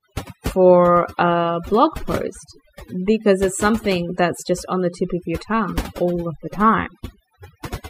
for a blog post because it's something that's just on the tip of your tongue all of the time.